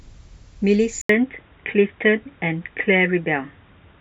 Millicent Clifton and Claribel